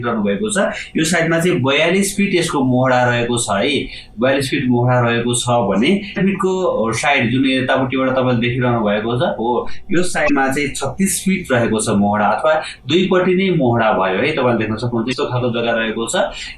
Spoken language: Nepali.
देखिरहनु भएको छ यो साइडमा चाहिँ बयालिस फिट यसको मोहडा रहेको छ है बयालिस फिट मोहडा रहेको छ भने फिटको साइड जुन यतापट्टिबाट तपाईँले देखिरहनु भएको छ हो यो साइडमा चाहिँ छत्तिस फिट रहेको छ मोहडा अथवा दुईपट्टि नै मोहडा भयो है तपाईँले देख्न सक्नुहुन्छ यस्तो खालको जग्गा रहेको छ